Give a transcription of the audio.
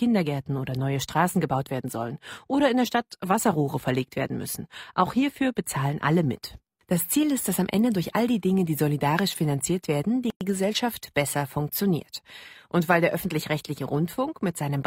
Kindergärten oder neue Straßen gebaut werden sollen oder in der Stadt Wasserrohre verlegt werden müssen. Auch hierfür bezahlen alle mit. Das Ziel ist, dass am Ende durch all die Dinge, die solidarisch finanziert werden, die Gesellschaft besser funktioniert. Und weil der öffentlich-rechtliche Rundfunk mit seinem